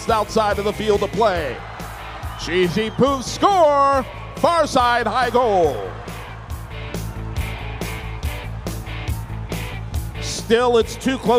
outside of the field of play. Cheesy Poofs score! Far side high goal. Still, it's too close